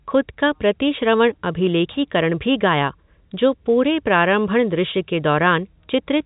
खुद का प्रतिश्रवण अभिलेखिकरण भी गाया, जो पूरे प्रारंभण दृश्य के दौरान चित्रित